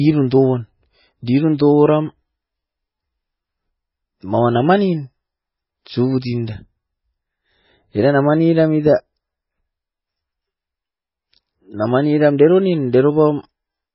didirun towan, dirun tauoram maua na manin subut inda. Eran amani ra muita namani eram deronin, deropam